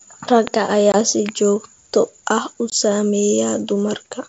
Ragga ayaa si joogto ah u saameeya dumarka.